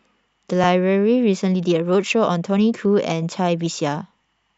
the library recently did a roadshow on Tony Khoo and Cai Bixia